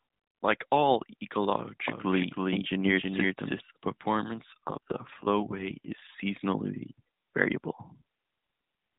Like all ecologically engineered systems, the performance of the flow-way is seasonally variable.